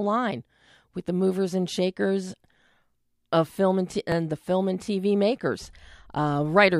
line with the movers and shakers of film and, t- and the film and TV makers, uh, writers,